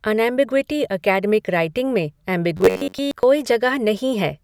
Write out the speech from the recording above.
Unambiguity academic writing में ambiguity की कोई जगह नहीं है।